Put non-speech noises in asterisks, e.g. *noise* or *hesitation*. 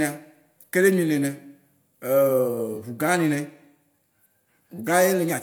nɛ, keremi linɛ, *hesitation* ʋu gã li nɛ. Ʋu gã ye le nyi